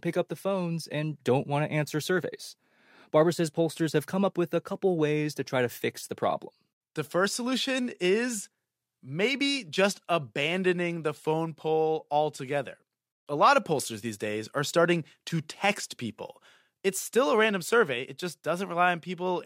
pick up the phones and don't want to answer surveys. Barbara says pollsters have come up with a couple ways to try to fix the problem. The first solution is maybe just abandoning the phone poll altogether. A lot of pollsters these days are starting to text people. It's still a random survey, it just doesn't rely on people